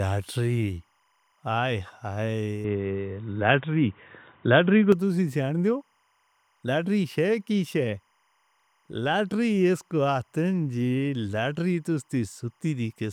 لاتری؟ آئے ہائے، لاتری کو تسی سیاں دیو؟ لاتری شے کی شے؟ لاتری اس کو آستے جی؟ لاتری تسی ستتی دی